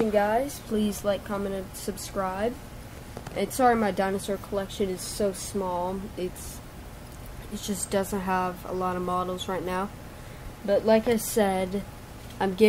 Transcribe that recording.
guys. Please like, comment, and subscribe. And sorry my dinosaur collection is so small. It's it just doesn't have a lot of models right now. But like I said, I'm